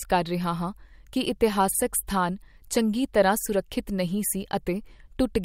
ਕਰ ਰਿਹਾ ਹਾਂ ਕਿ ਇਤਿਹਾਸਕ ਸਥਾਨ ਚੰਗੀ ਤਰ੍ਹਾਂ ਸੁਰੱਖਿਅਤ ਨਹੀਂ ਸੀ ਅਤੇ ਟੁੱਟ